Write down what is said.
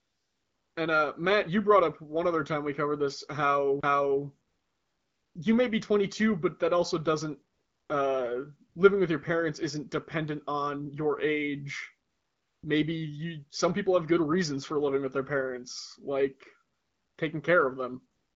And uh, Matt, you brought up one other time we covered this how you may be 22, but that also doesn't uh, living with your parents isn't dependent on your age. Maybe you some people have good reasons for living with their parents, like taking care of them.